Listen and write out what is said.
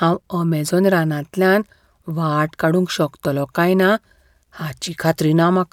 हांव अमेझॉन रानांतल्यान वाट काडूंक शकतलों काय ना हाची खात्री ना म्हाका.